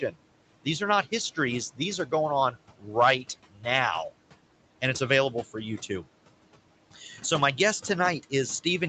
these are not histories, these are going on right now. And it's available for you too. So, my guest tonight is Stephen